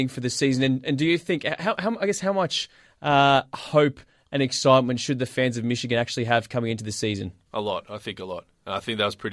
for the season? And, and do you think, uh, how, how, I guess, how much uh, hope and excitement should the fans of Michigan actually have coming into the season? A lot, I think a lot. I think that was